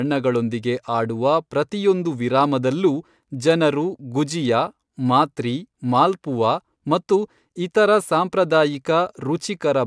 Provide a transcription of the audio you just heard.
ಬಣ್ಣಗಳೊಂದಿಗೆ ಆಡುವ ಪ್ರತಿಯೊಂದು ವಿರಾಮದಲ್ಲೂ ಜನರು ಗುಜಿಯಾ, ಮಾತ್ರಿ, ಮಾಲ್ಪುವಾ ಮತ್ತು ಇತರ ಸಾಂಪ್ರದಾಯಿಕ ರುಚಿಕರ